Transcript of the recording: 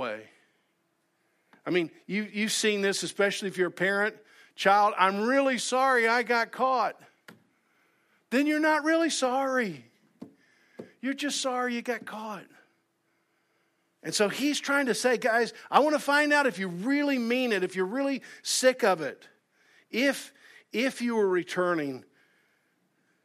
away. I mean, you, you've seen this, especially if you're a parent. Child, I'm really sorry I got caught. Then you're not really sorry. You're just sorry you got caught. And so he's trying to say, guys, I want to find out if you really mean it, if you're really sick of it. If if you were returning